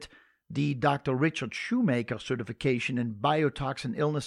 the Dr. Richard Shoemaker certification in biotoxin